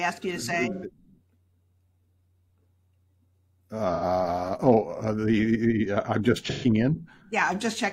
asked you to say? Uh, uh, oh, uh, the, the uh, I'm just checking in. Yeah, I'm just